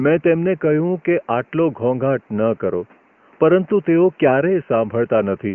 મેં તેમને કહ્યું છે કે આટલો ઘોંઘાટ ન કરો, પરંતુ તેઓ ક્યારેય સાંભળતા નથી.